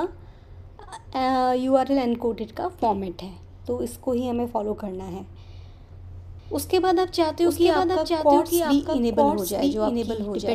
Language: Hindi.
यू आर एल एनकोडेड का फॉर्मेट है तो इसको ही हमें फॉलो करना है उसके बाद आप चाहते हो कि आपका कॉर्स भी इनेबल हो जाए जो आपकी